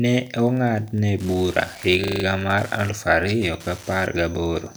Ne ong`adne bura higa mar aluf ariyo ga apar gaboro